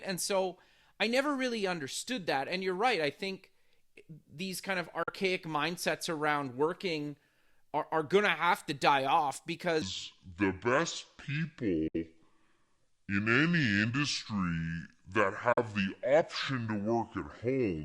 And so I never really understood that. And you're right. I think these kind of archaic mindsets around working are, are going to have to die off because the best people in any industry that have the option to work at home